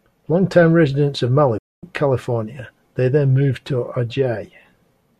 Longtime residents of Malibu, California, they then moved to Ojai.